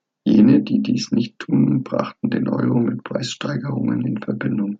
Jene, die dies nicht tun, brachten den Euro mit Preissteigerungen in Verbindung.